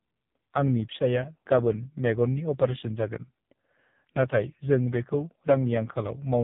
आंनि फिसाइया गाबोन मेगननि अपारेशन जागोन, नाथाय जों बेखौ रांनि आंखालाव